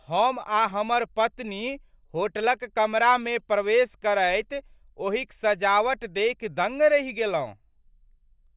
हम आ हमर पत्नी होटलक कमरामे प्रवेश करैत ओहिक सजावट देखि दङ्ग रहि गेलहुँ।